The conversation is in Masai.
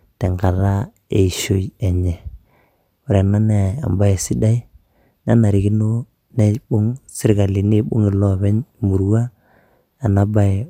tenkata eishoi enye. Ore ena naa embaye sidai nenarikino nibung' serkali niibung' iloopeny murua ena baye